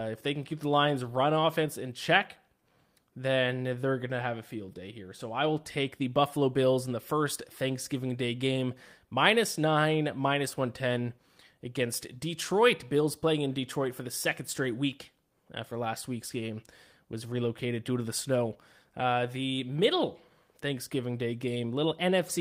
if they can keep the Lions' run offense in check, then they're going to have a field day here. So I will take the Buffalo Bills in the first Thanksgiving Day game, minus nine, minus 110 against Detroit. Bills playing in Detroit for the second straight week after last week's game was relocated due to the snow. Uh, the middle Thanksgiving Day game, little NFC